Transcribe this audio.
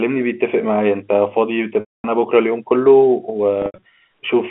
بيتفق معايا انت فاضي بتبقى معانا بكره اليوم كله وشوف